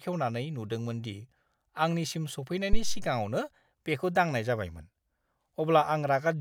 खेवनानै नुदोंमोन दि आंनिसिम सौफैनायनि सिगाङावनो बेखौ दांनाय जाबायमोन, अब्ला आं रागा